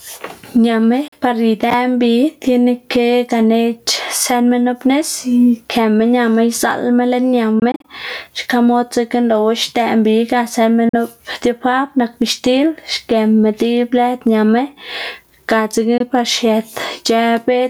ñame par idëꞌ mbi tiene ke ganeꞌc̲h̲ sënma nup nis, këma ñana izaꞌlma lën ñane, xka mod dzekna lëꞌwu xdëꞌ mbi, ga sënma nup diafab nak bixtil xgëma dib lëd ñame, ga dzekna par xiet c̲h̲ë beꞌd